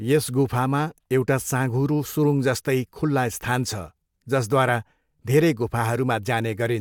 यस गुफामा एउटा साँघुरो सुरुङजस्तै खुल्ला स्थान छ जसद्वारा धेरै गुफाहरूमा जाने